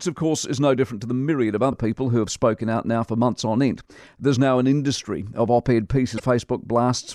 of course, is no different to the myriad of other people who have spoken out now for months on end. There's now an industry of op ed pieces Facebook blasts